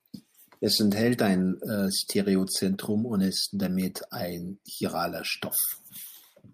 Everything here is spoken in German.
Es enthält ein Stereozentrum und ist damit ein chiraler Stoff.